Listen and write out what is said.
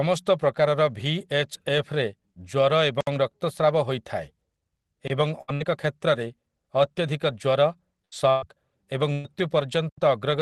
ସମସ୍ତ ପ୍ରକାରର ଭିଏଚ୍ଏଫ୍ ରେ ଜ୍ୱର ଏବଂ ରକ୍ତସ୍ରାବ ହୋଇଥାଏ, ଏବଂ ଅନେକ କ୍ଷେତ୍ରରେ, ଅତ୍ୟଧିକ ଜ୍ୱର, ଶକ୍ ଏବଂ ମୃତ୍ୟୁ ପର୍ଯ୍ୟନ୍ତ ଅଗ୍ରଗତି